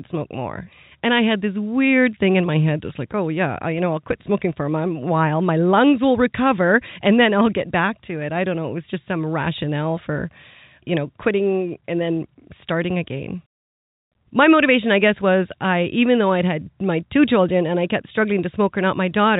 smoke more. And I had this weird thing in my head that's like, oh, yeah, I, you know, I'll quit smoking for a while. My lungs will recover and then I'll get back to it. I don't know. It was just some rationale for, you know, quitting and then starting again. My motivation, I guess, was I, even though I'd had my two children and I kept struggling to smoke or not, my daughter